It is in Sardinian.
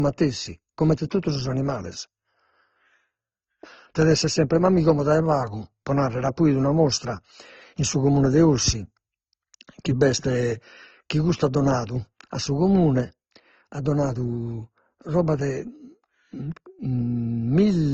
matessi, comente totu sos animales, ded'esser ma mi, como dai pagu pro narrere apo 'idu una mostra in su comune de Ossi chi b'est chi custu at donadu a su comune, at donadu roba de milli